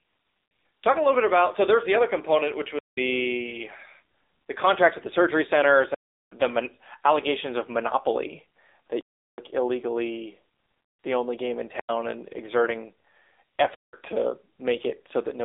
Talk a little bit about so there's the other component, which was the the contracts at the surgery centers the mon- allegations of monopoly that like illegally the only game in town and exerting effort to make it so that